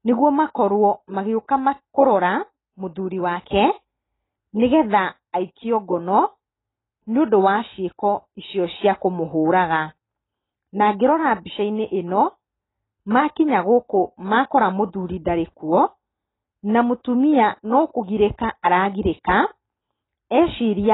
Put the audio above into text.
nĩguo makorwo magĩũka kũrora mũthuri wake, nĩgetha aikio ngono, nĩ ũndũ wa ciĩko icio cia kũmũhũraga. Na ngĩrora mbica-inĩ ĩno, makinya gũkũ makora mũthuri ndarĩ kuo, na mũtumia no kũgirĩka aragirĩka, eciria